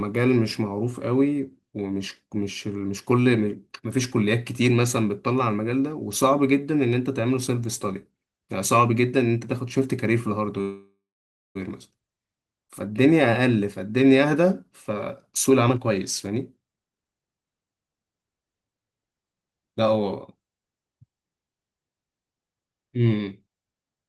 مجال مش معروف قوي ومش مش مش كل مفيش كليات كتير مثلا بتطلع على المجال ده وصعب جدا ان انت تعمله سيلف ستادي يعني صعب جدا ان انت تاخد شيفت كارير في الهاردوير مثلا فالدنيا اقل فالدنيا اهدى فسوق العمل كويس فاهمني لا هو امم